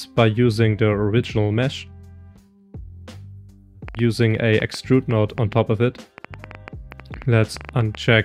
by using the original mesh, using a extrude node on top of it. Let's uncheck